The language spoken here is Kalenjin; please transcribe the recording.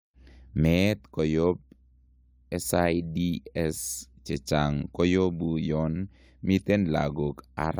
Meet koyob SIDS chechang' koyubu yoon miten lagok